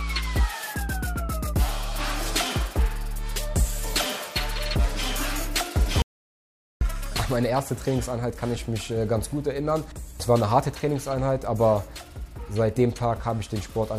meine erste Trainingseinheit kann ich mich äh, ganz gut erinnern. Es war eine harte Trainingseinheit, aber seit dem Tag habe ich den Sport